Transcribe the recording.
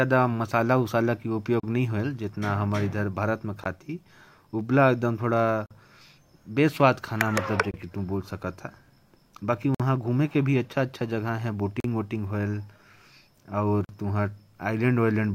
हैं। बोटिंग